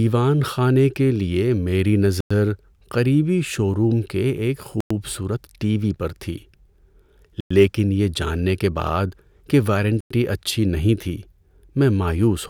دیوان خانے کے لیے میری نظر قریبی شو روم کے ایک خوبصورت ٹی وی پر تھی لیکن یہ جاننے کے بعد کہ وارنٹی اچھی نہیں تھی، میں مایوس